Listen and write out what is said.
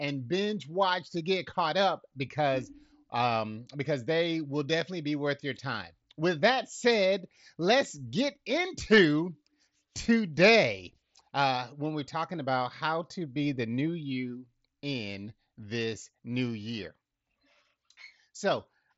and binge watch to get caught up because mm-hmm. um, because they will definitely be worth your time. With that said, let's get into today uh, when we're talking about how to be the new you in this new year. So,